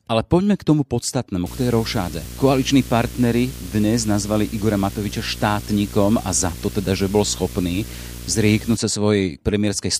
ale poďme k tomu podstatnému, k tej rošáde. Koaliční partnery dnes nazvali Igora Matoviča štátnikom a za to teda, že bol schopný zrieknúť sa svojej premiérskej